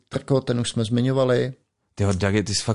trko, ten už jsme zmiňovali, Jo, Dagi, ty jsi fakt